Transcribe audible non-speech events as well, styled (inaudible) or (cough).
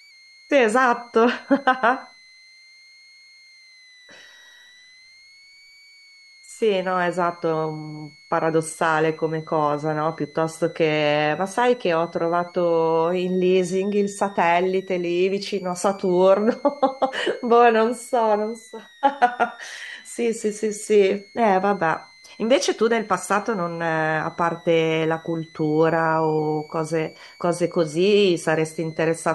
Sì, esatto. Sì, no, esatto, è un paradossale come cosa, no? Piuttosto che, ma sai che ho trovato in leasing il satellite lì vicino a Saturno? (laughs) Boh, non so, non so. (laughs) Sì, sì, sì, sì. Eh, vabbè. Invece tu nel passato non, eh, a parte la cultura o cose, cose così, saresti interessata